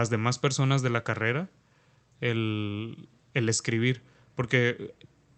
demás personas de la carrera el, escribir, porque